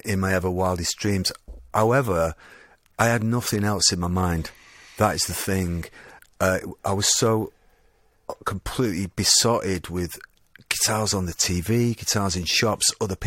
in my ever wildest dreams. However, I had nothing else in my mind. That is the thing. Uh, I was so uh, completely besotted with guitars on the TV, guitars in shops, other